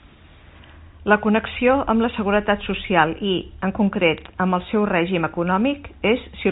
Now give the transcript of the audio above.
La connexió amb la Seguretat Social i, en concret, amb el seu règim econòmic, és